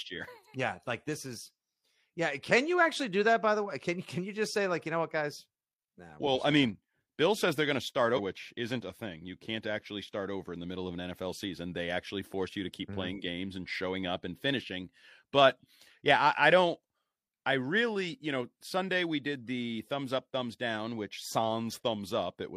year. Yeah, like this is yeah, can you actually do that? By the way, can can you just say like, you know what, guys? Nah, well, just... I mean, Bill says they're going to start which isn't a thing. You can't actually start over in the middle of an NFL season. They actually force you to keep mm-hmm. playing games and showing up and finishing. But yeah, I, I don't. I really, you know, Sunday we did the thumbs up, thumbs down, which sans thumbs up. It